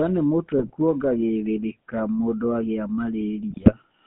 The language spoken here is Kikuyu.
nĩ mũtwe kuongagĩrĩrĩka mũndũ agĩa malaria.